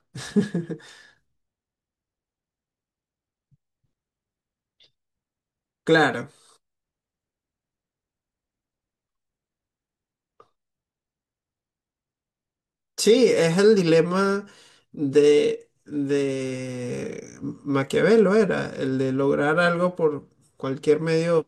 Claro, sí, es el dilema de, de Maquiavelo, era el de lograr algo por cualquier medio